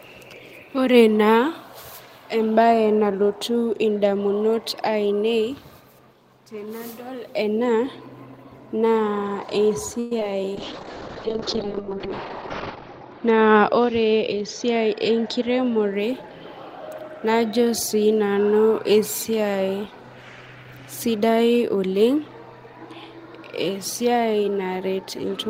Ore naa embaye nalotu indamunot ainei tenadol enaa naa esiai enkiremore, naa ore esiai enkiremore najo sii nanu esiai sidai oleng, esiai naret